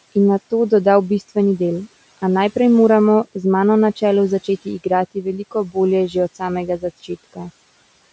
In nato dodal bistveni del: "A najprej moramo, z mano na čelu, začeti igrati veliko bolje že od samega začetka.